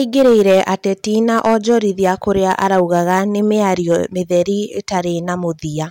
nĩaraingĩrĩire ateti na onjorithia kũrĩa araugaga no mĩario mĩtheri ĩtarĩ na mũthia